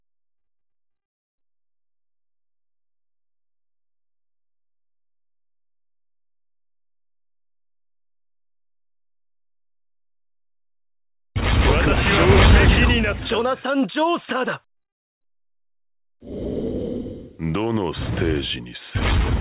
がジョナサン・ジョースターだどのステージにする